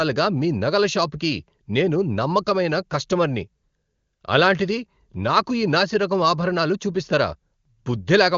మీ నగల షాపుకి నేను నమ్మకమైన కష్టమర్ని, అలాంటిది నాకు ఈ నాసిరకం ఆభరణాలు చూపిస్తారా? బుద్ధి